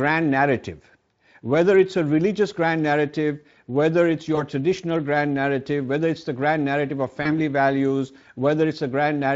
grand narrative, whether it's a religious grand narrative, whether it's your traditional grand narrative, whether it's the grand narrative of family values, whether it's the grand